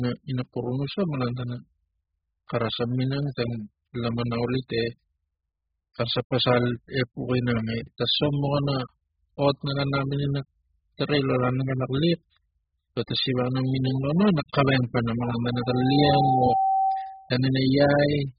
ina xurunusa malan tana xara se minang tang laman aulit e xara se pasal epux inang e tang sombuxana ot naga nap ini naga tarai lo gan naga laxilax lo ta siva ang nak minang lo no nak xaveng pana malan tana ta liang vo tangina ngiai